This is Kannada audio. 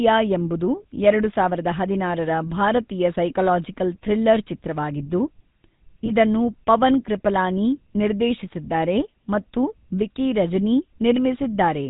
ಎಂಬುದು ಎರಡು ಸಾವಿರದ ಹದಿನಾರರ ಭಾರತೀಯ ಸೈಕಲಾಜಿಕಲ್ ಥ್ರಿಲ್ಲರ್ ಚಿತ್ರವಾಗಿದ್ದು, ಇದನ್ನು ಪವನ್ ಕೃಪಲಾನಿ ನಿರ್ದೇಶಿಸಿದ್ದಾರೆ ಮತ್ತು ವಿಕಿ ರಜನಿ ನಿರ್ಮಿಸಿದ್ದಾರೆ.